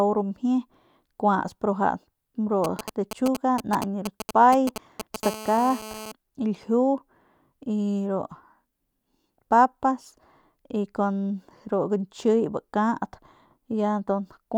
ru mjie nakuasp ruaja ru lechuga naañ dapay stakat lju y ru papas yru gañchiy bakat y ya nakuasp